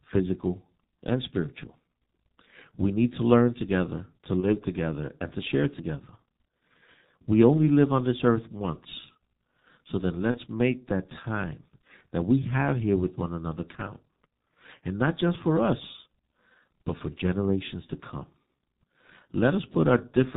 physical, and spiritual. We need to learn together, to live together, and to share together. We only live on this earth once. So then let's make that time that we have here with one another count. And not just for us, but for generations to come. Let us put our differences